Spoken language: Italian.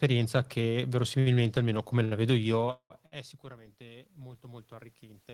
un'esperienza che verosimilmente, almeno come la vedo io, è sicuramente molto molto arricchente dal punto